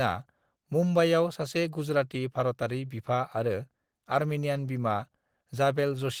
मुंबईआव सासे गुजराती भारतारि बिफा आरो अर्मेनियान बिमा, जाबेल